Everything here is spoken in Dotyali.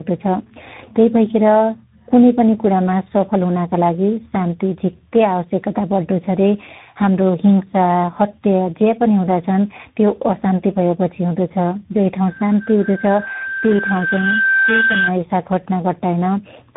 लाग्दो छ । त्यै भैखेर कुनै पनि कुणामा सफल हुनाका लागि शान्ति झिक्कै आवश्यकता पड्डो छ रे हाम्रो हिंसा हत्या ज्या पनि हुदा छन त्यो असान्ति भयापछी हुदो छ । जै ठाँउ शान्ति हुदो छ त्यै ठाँउ चाइ कैपनि यसा घटना घट्टाईन